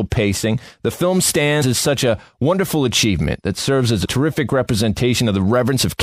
pacing, the film stands as such a wonderful achievement that serves as terrific representation of the reverence of